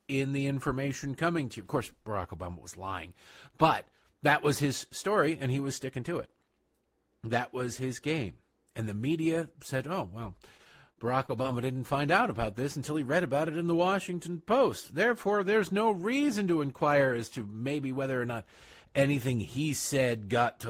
in the information coming to you. Of course, Barack Obama was lying, but that was his story and he was sticking to it. That was his game. And the media said, oh, well, Barack Obama didn't find out about this until he read about it in the Washington Post. Therefore, there's no reason to inquire as to maybe whether or not anything he said got to